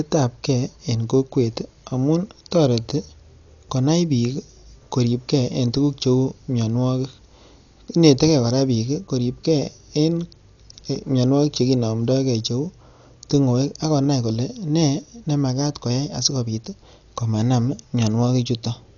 ap kee eng kokweet amun tarit korip kee piik eng mianwagik kouu tungweek koo nyaluu konaii chito kolee aeee nee simanama mianwaiii chutok.